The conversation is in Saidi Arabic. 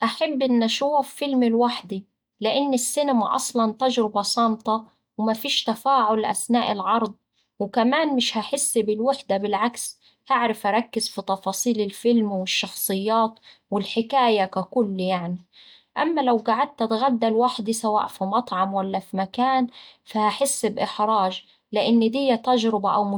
أحب إن أشوف فيلم لوحدي لإن السينما أصلا تجربة صامتة ومفيش تفاعل أثناء العرض وكمان مش هحس بالوحدة بالعكس هعرف أركز في تفاصيل الفيلم والشخصيات والحكاية ككل يعني. أما لو قعدت اتغدا لوحدي سواء في مطعم ولا في مكان فهحس بإحراج لإن دية تجربة أو